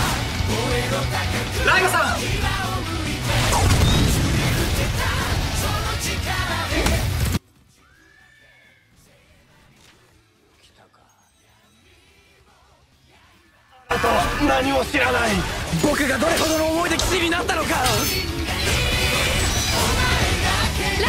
ライガさん何も知らない僕がどれほどの思いで騎士になったのかイ